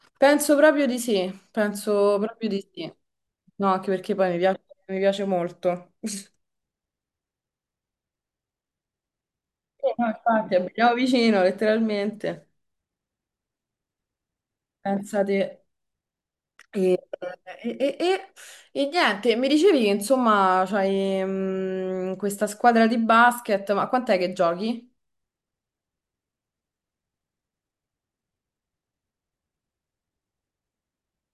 Penso proprio di sì, penso proprio di sì. No, anche perché poi mi piace mi piace molto. Sì, no, infatti, abitiamo vicino, letteralmente. Pensate, e, e- e- e- e niente, mi dicevi che insomma c'hai mm, questa squadra di basket, ma quant'è che giochi?